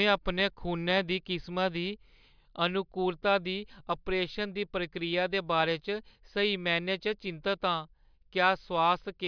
में अपने खूनै दी किसमा दी अनुकूलता दी आप्रेशन दी प्रक्रिया दे बारे च स्हेई मैह्‌नें च चिंतत आं। क्या स्वास्थ